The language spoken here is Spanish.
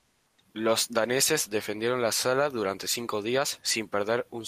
Los daneses defendieron la sala durante cinco días sin perder un